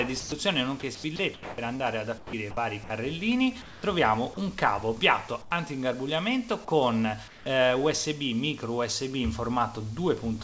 di istruzione nonché spilletta per andare ad aprire vari carrellini, troviamo un cavo piatto anti-ingarbugliamento con eh, USB, micro USB in formato 2.0,